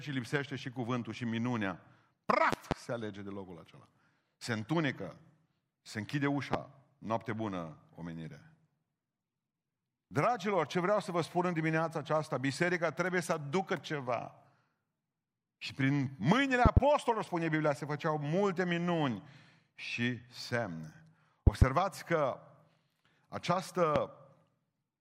lipsește și cuvântul și minunea, praf se alege de locul acela. Se întunecă, se închide ușa, noapte bună, omenirea. Dragilor, ce vreau să vă spun în dimineața aceasta, biserica trebuie să aducă ceva. Și prin mâinile apostolilor, spune Biblia, se făceau multe minuni și semne. Observați că această